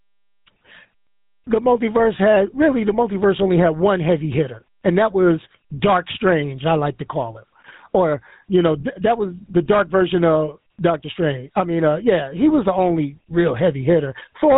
the multiverse had really the multiverse only had one heavy hitter, and that was Dark Strange, I like to call him, or you know th- that was the dark version of Doctor Strange. I mean, uh, yeah, he was the only real heavy hitter. Thor